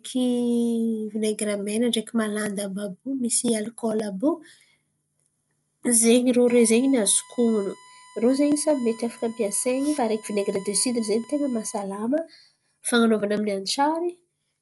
vinegira mena ndraiky malandy àby àby io misy alikoly àby io zen̈y rô roe ny azoko onon̈o rô zen̈y samby afaka ampiasain̈y. Fa araiky vinegira desidira zen̈y ny tain̈a mahasalama fan̈anovana amin’ny antsiary,